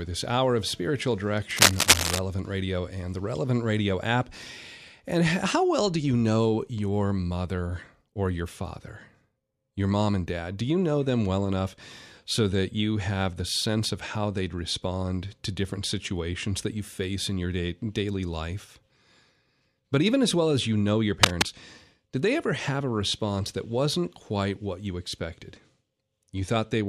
this hour of spiritual direction on Relevant Radio and the Relevant Radio app. And how well do you know your mother or your father? Your mom and dad? Do you know them well enough so that you have the sense of how they'd respond to different situations that you face in your day- daily life? But even as well as you know your parents, did they ever have a response that wasn't quite what you expected? You thought they